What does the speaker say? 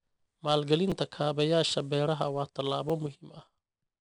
Maalgelinta kaabayaasha beeraha waa tallaabo muhiim ah.